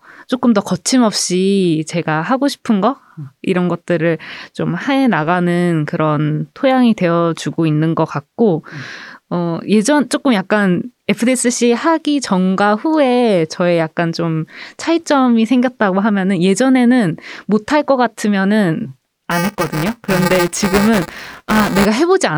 조금 더 거침없이 제가 하고 싶은 거 이런 것들을 좀 해 나가는 그런 토양이 되어 주고 있는 것 같고 어 예전 조금 약간 FDSC 하기 전과 후에 저의 약간 좀 차이점이 생겼다고 하면은 예전에는 못할 것 같으면은 안 했거든요. 그런데 음. 지금은 아 내가 해보지